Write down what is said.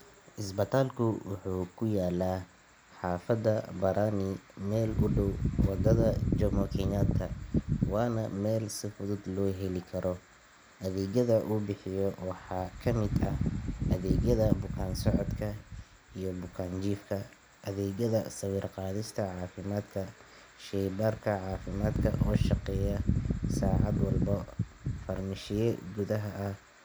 Isbitaalku wuxuu ku yaalaa xaafadda Barani, meel u dhow waddada Jomo Kenyatta, waana meel si fudud loo heli karo. Adeegyada uu bixiyo waxaa ka mid ah adeegyada bukaan-socodka iyo bukaan-jiifka, adeegyada sawir-qaadista caafimaadka, shaybaarka caafimaadka oo shaqeeya saacad walba, farmashiye gudaha ah